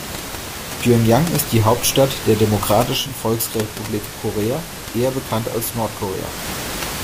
Pjöngjang ist die Hauptstadt der Demokratischen Volksrepublik Korea, eher bekannt als Nordkorea.